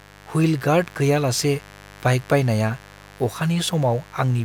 हुइल guard गैयालासे bike बायनाया अखानि समाव आंनि